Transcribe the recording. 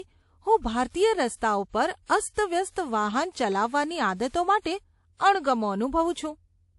હું ભારતીય રસ્તાઓ પર અસ્તવ્યસ્ત વાહન ચલાવવાની આદતો માટે અણગમો અનુભવું છું.